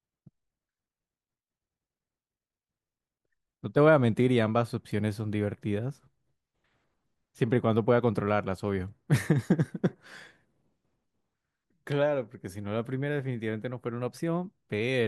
No te voy a mentir y ambas opciones son divertidas, siempre y cuando pueda controlarlas, obvio. Claro, porque si no la primera definitivamente no fuera una opción, pero,